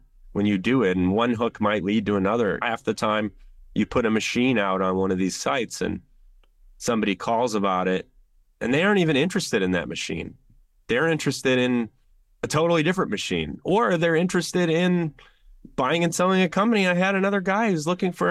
when you do it, and one hook might lead to another. Half the time, you put a machine out on one of these sites, and somebody calls about it, and they aren't even interested in that machine. They're interested in a totally different machine, or they're interested in buying and selling a company. I had another guy who's looking for